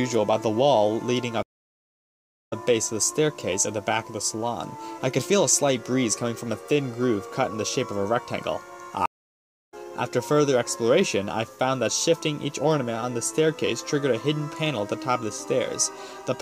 unusual about the wall leading the base of the staircase at the back of the salon. I could feel a slight breeze coming from a thin groove cut in the shape of a rectangle. After further exploration, I found that shifting each ornament on the staircase triggered a hidden panel at the top of the stairs. The